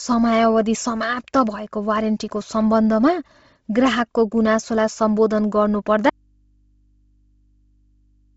समयावधि समाप्त भएको वारेन्टीको सम्बन्धमा ग्राहकको गुनासोलाई सम्बोधन गर्नुपर्दा